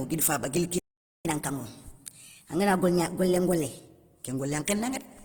wo guili faba, guili kinkaŋa wo, angana goligna, golén ngolé, kén ngolé ya khénaŋa dé,